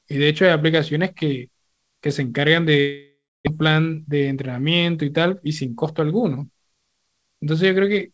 Y de hecho hay aplicaciones que, que se encargan de un plan de entrenamiento y tal y sin costo alguno. Entonces yo creo que,